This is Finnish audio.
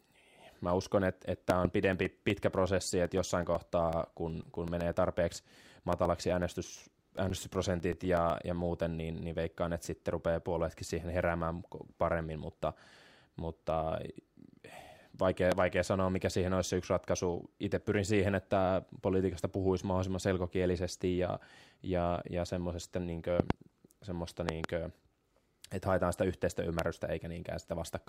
Mä uskon, että, että on pidempi pitkä prosessi, että jossain kohtaa, kun, kun menee tarpeeksi matalaksi äänestys, äänestysprosentit ja, ja muuten, niin, niin veikkaan, että sitten rupeaa puolueetkin siihen heräämään paremmin, mutta, mutta vaikea, vaikea sanoa, mikä siihen olisi yksi ratkaisu. Itse pyrin siihen, että politiikasta puhuisi mahdollisimman selkokielisesti ja, ja, ja semmoisesta niinkö, semmoista niinkö, että haetaan sitä yhteistä ymmärrystä eikä niinkään sitä